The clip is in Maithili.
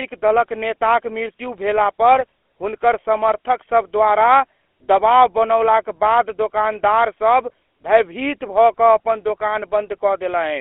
दलक नेताक मृत्यु भेला पर हुनकर समर्थकसभ द्वारा दबाव बनौलाक बाद दोकानदारसब भयभीत भऽ कऽ अपन दोकान बन्द कऽ देलनि।